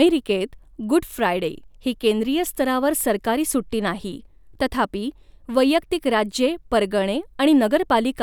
अमेरिकेत, Good Friday ही केंद्रीय स्तरावर सरकारी सुट्टी नाही, तथापि, वैयक्तिक राज्ये, परगणे आणि नगरपालिका